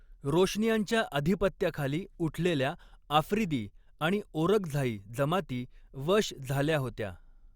रोशनियांच्या अधिपत्याखाली उठलेल्या आफ्रिदी आणि ओरकझाई जमाती वश झाल्या होत्या.